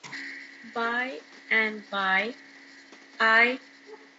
By and by I